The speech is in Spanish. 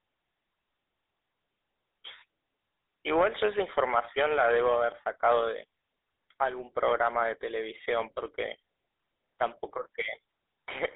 Igual yo esa información la debo haber sacado de algún programa de televisión porque tampoco es que,